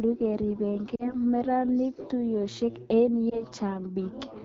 koripekei meranik tuyosyek eng' chang piik